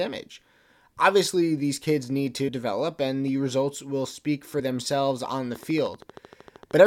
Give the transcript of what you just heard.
image obviously these kids need to develop and the results will speak for themselves on the field. But